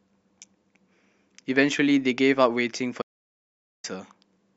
eventually they gave up waiting for officer